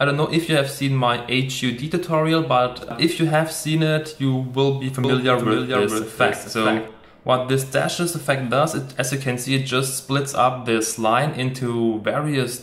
I don't know if you have seen my HUD tutorial, but if you have seen it, you will be familiar with this effect. So what this dashes effect does, it, as you can see, it just splits up this line into various